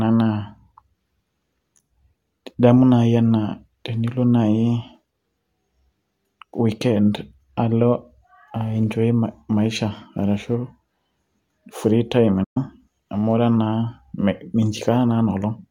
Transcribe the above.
ena naa, idamu nai enaa tenilo nai weekend ,aienchoi maisha ashu free time amu minchiraa naa inoolong'.